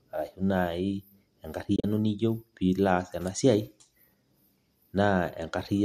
arashu nai enkarriyiano niyieu, pilo aas enasiai, naa enkarriyiano